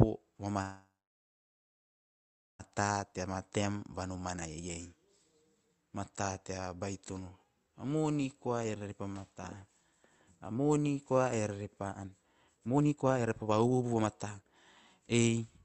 popo vamata teama taem va nomanai. Mata tea baitono, a moni koa eara re pa mata, a moni koa eara re pa ann, a moni koa eara pa va uvuiuvu va mata ei